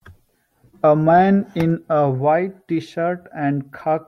A man in a white tshirt and khaki